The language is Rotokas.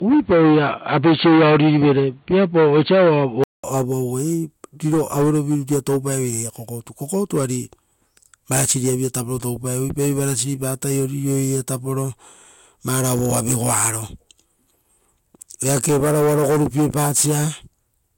uvuipai ra apesi oira oririvere, osa oavuavuvaiei, riro auerovi rutuia toupaeveira eira kokotu. Kokotu iria ruvaruaviva taporo toupaevoi. Uvuipai ra ruvarupatai oriri eira taporo kokotu. Eake varauaro gorupiepasia